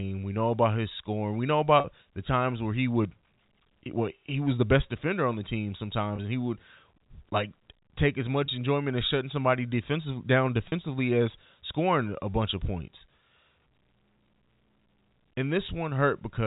game. We know about his scoring. We know about the times where he would, well, he was the best defender on the team sometimes, and he would like take as much enjoyment as shutting somebody defensive down defensively as scoring a bunch of points. And this one hurt